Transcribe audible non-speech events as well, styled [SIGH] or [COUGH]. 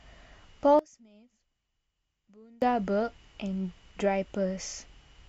[NOISE] Paul Smith Bundaberg and Drypers